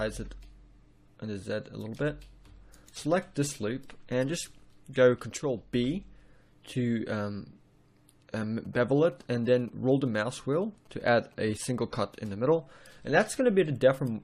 size it on the Z a little bit. Select this loop and just go Control B to um, um, bevel it and then roll the mouse wheel to add a single cut in the middle. And that's going to be the